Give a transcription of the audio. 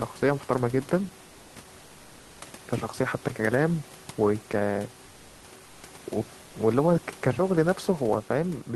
شخصيه محترمه جدا كشخصيه حتى ككلام وك و... واللي هو ك- كشغل نفسه هو فاهم